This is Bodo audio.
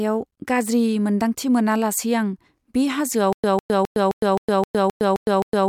सायाव गाज्रि मोन्दांथि मोनालासै आं बे हाजोआव हायाखैमोन।